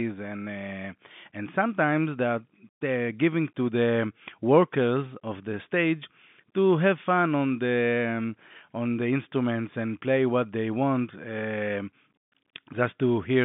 and and sometimes they are giving to the workers of the stage to have fun on the um, on the instruments and play what they want. Uh, just to hear